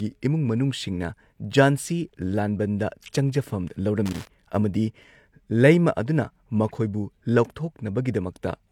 ꯏꯃꯨꯡ ꯃꯅꯨꯡꯁꯤꯡꯅ ꯓꯥꯟꯁꯤ ꯂꯥꯟꯕꯟꯗ ꯆꯪꯖꯐꯝ ꯂꯧꯔꯝꯃꯤ꯫ ꯑꯃꯗꯤ ꯂꯩꯃꯥ ꯑꯗꯨꯅ ꯃꯈꯣꯢꯕꯨ ꯂꯧꯊꯣꯛꯅꯕꯒꯤꯗꯃꯛꯇ